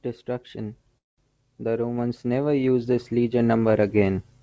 destruction, the Romans never used this legion number again.